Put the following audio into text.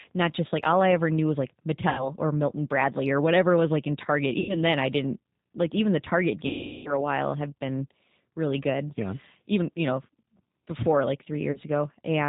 not just like all I ever knew was like Mattel or Milton Bradley or whatever was like in Target. Even then, I didn't like even the Target a while have been really good. Yeah. Even, you know, before like three years ago.